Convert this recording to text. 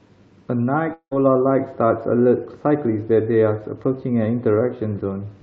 at night solar light studs alert cyclists that they are approaching an interaction zone